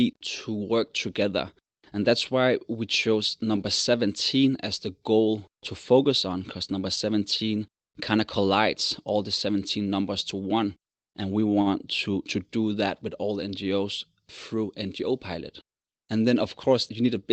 to work together and that's why we chose number 17 as the goal to focus on cuz number 17 kind of collides all the 17 numbers to one and we want to to do that with all NGOs through NGO pilot and then, of course, you need a